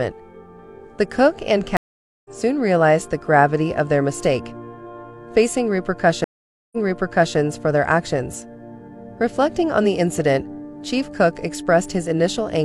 The cook and soon realized the gravity of their mistake, facing repercussions for their actions. Reflecting on the incident, Chief Cook expressed his initial